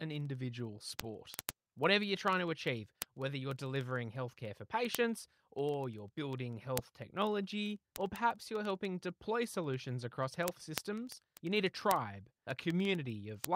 an individual sport. Whatever you're trying to achieve, whether you're delivering healthcare for patients, or you're building health technology, or perhaps you're helping deploy solutions across health systems, you need a tribe, a community of like